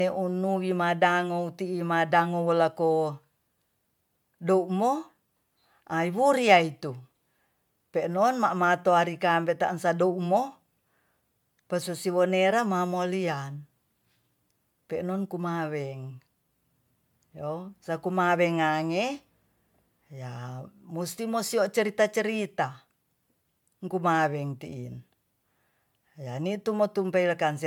Sakineunu wimadango ti'i madango welako dou'mo aywiri yaitu pe non mamato ari kampe tansa dou'mo pesusiwonera mamolian pe'non kumaweng yo sakumaweng ngange ya musti mosio cerita-cerita kumaweng ti'in yanitu motumpelekang